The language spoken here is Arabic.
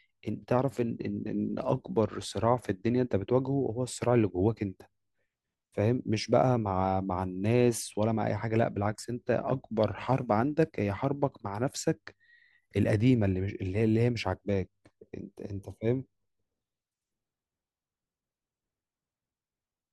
ان تعرف ان ان ان اكبر صراع في الدنيا انت بتواجهه هو الصراع اللي جواك انت فاهم مش بقى مع مع الناس ولا مع اي حاجه لا بالعكس انت اكبر حرب عندك هي حربك مع نفسك القديمه اللي مش اللي هي اللي هي مش عاجباك انت انت فاهم